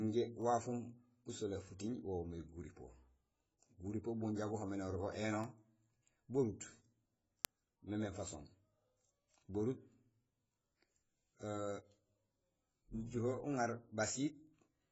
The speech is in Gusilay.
Injé wafoom usolee wo woomé guripo. Guripo bu inja guhoménoor go éno, barut, mémééŋ façon. Barut nujuhé uŋaar basiit,